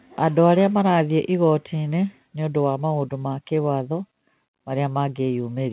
andũ rĩu marathiĩ igoti-inĩ nĩ ũndũ wa maũndũ ma kĩwatho marĩa mangĩyumĩria